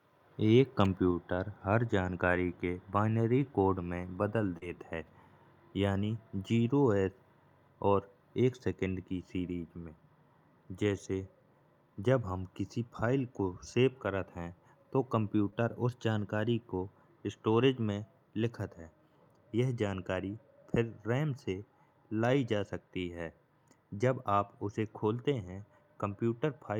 एक कंप्यूटर हर जानकारी के बाइनरी कोड में बदल देत है। यानी शून्य और एक सेकंड की सीरीज में जैसे जब हम किसी फाइल को सेव करत हैं। तो कंप्यूटर उस जानकारी को स्टोरेज में लिखत हैं। यह जानकारी फिर रैम से लाई जा सकती है, जब आप उसे खोलते हैं। कंप्यूटर